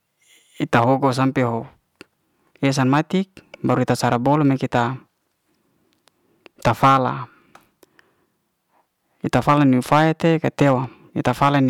hita ho'ko sampe ho hesan matik baru eta sara bolo me keta ta fala, ita fala niuw fait te ka teo ita fala'ni